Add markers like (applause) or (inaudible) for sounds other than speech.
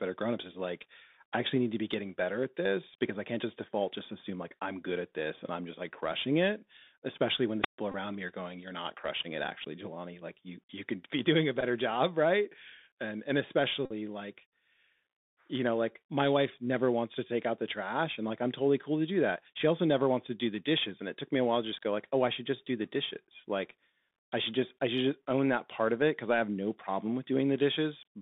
Better Grownups, is like I actually need to be getting better at this because I can't just default, just assume like I'm good at this and I'm just like crushing it, especially when the people around me are going, you're not crushing it actually, Jelani, like you, you could be (laughs) doing a better job. Right. And, and especially like, you know, like my wife never wants to take out the trash and like I'm totally cool to do that. She also never wants to do the dishes. And it took me a while to just go like, oh, I should just do the dishes. Like, I should just I should just own that part of it because I have no problem with doing the dishes,